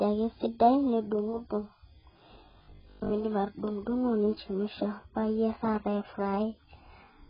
ake esidai nidung' udung' yiolo piindip atudung'dung'o ninchemsha paa iyierr taa taata aifry